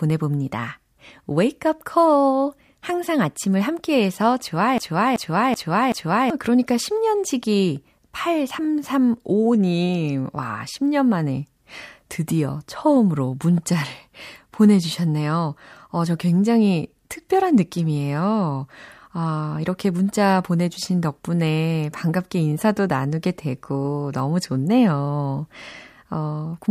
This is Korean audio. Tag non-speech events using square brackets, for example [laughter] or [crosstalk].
보내봅니다. Wake up call. 항상 아침을 함께해서 좋아요. 그러니까 10년 지기 8335님. 와, 10년 만에 드디어 처음으로 문자를 [laughs] 보내주셨네요. 어, 저 굉장히 특별한 느낌이에요. 아, 이렇게 문자 보내주신 덕분에 반갑게 인사도 나누게 되고 너무 좋네요. 어,